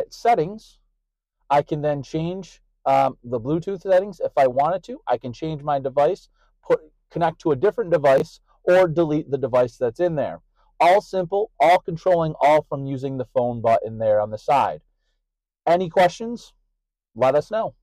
hit settings, I can then change um, the Bluetooth settings. If I wanted to, I can change my device, put, connect to a different device, or delete the device that's in there. All simple, all controlling, all from using the phone button there on the side. Any questions? Let us know.